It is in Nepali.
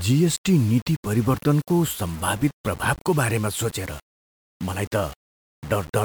जिएसटी नीति परिवर्तनको सम्भावित प्रभावको बारेमा सोचेर मलाई त डर डर